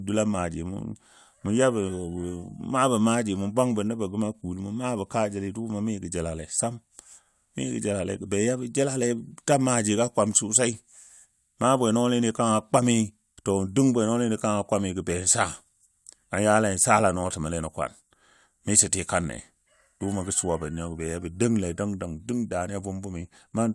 dul a maaji, mʊ yabɔ maabɔ maaji mu bwangbɔ nəbogəm a kuul, mu maabɔ kaa jəl dʊʊmɔ migə jəlale sam, migə jəlale gə be yabɔ jəlale bə ta maajiga kwam sosai. Na bwenɔɔlini kanga kwami to dəng bwenɔɔlini kanga kwami gə be saa. Kayale sala nɔɔtəmole nən kwan miso tikanle. Dʊʊmɔ gə suwa bən nyo gə be yo dəngle dəng dəng dəng daani a bʊm bʊmi nan